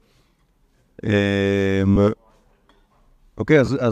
אמ, אוקיי, אז